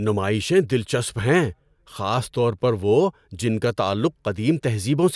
نمائشیں دلچسپ ہیں، خاص طور پر وہ جن کا تعلق قدیم تہذیبوں